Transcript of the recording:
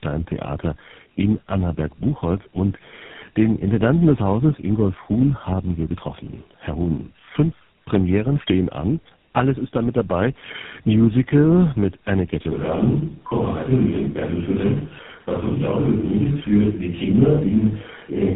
Theater in Annaberg-Buchholz und den Intendanten des Hauses Ingolf Huhn haben wir getroffen. Herr Huhn, fünf Premieren stehen an, alles ist damit dabei. Musical mit Annie Get Your Gun, Operette mit dem Bettelstudent, was wirklich außergewöhnlich ist für die Kinder in äh,